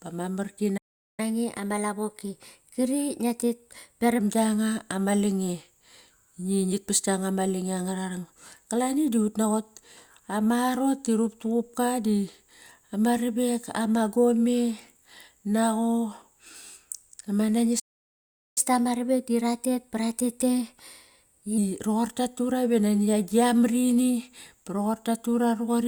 bama marki nange ama lavoki Kari ngiat tet peram kianga ama lange. Ngit pas kianga ma lange angararong. Kalani du utnaqot ama arot di ruqup tuqupka di nama ravek ama gome naqo, ama nangis ta ma ravek di ratet ba ratet te. I roqor tatu ra va nani agi amarini, ba roqor tatu ra roqori